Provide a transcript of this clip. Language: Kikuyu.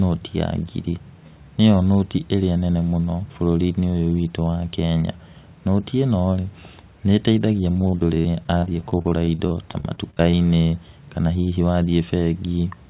noti ya ngiri, nĩyo noti ĩrĩa nene mũno bũrũri-inĩ ũyũ witũ wa Kenya. Noti ĩno rĩ nĩ ĩteithagia mũndũ rĩrĩa athie kũgũra indo ta matulka-inĩ kana hihi wathiĩ bengi